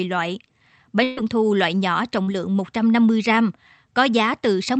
loại. Bánh trung thu loại nhỏ trọng lượng 150 gram có giá từ